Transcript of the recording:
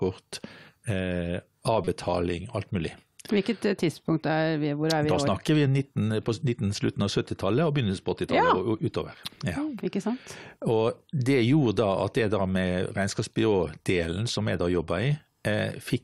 kjøpekort, eh, avbetaling, alt mulig. Hvilket eh, tidspunkt er vi, hvor er vi i år? Da snakker vi 19, på 19, slutten av 70-tallet og begynnelsen på 80-tallet ja. og utover. Ja. Mm, ikke sant? Og det gjorde da at det der med regnskapsbyrådelen som jeg da jobba i, Eh, fikk